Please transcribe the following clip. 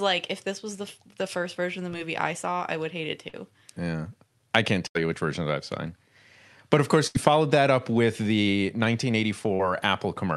like, if this was the f- the first version of the movie I saw, I would hate it too. Yeah, I can't tell you which version I've seen, but of course, he followed that up with the 1984 Apple